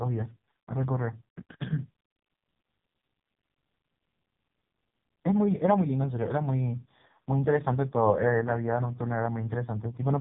días a recorrer. Es muy, li- era muy lindo, en serio. Era muy, muy interesante todo. eh, la vida nocturna era muy interesante. Tipo, no